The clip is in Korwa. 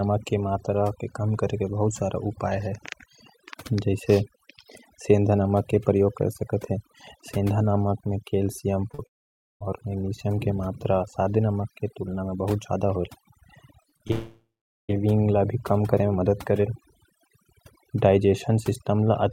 नमक के मात्रा ला कम करे के बहुत सारा उपाय है। जैसे सेंधा नमक के उपयोग के सकत ही। सेंधा नमक में कैल्शियम के मैंगनीज के मात्रा ज्यादा रहेल। और पेट भी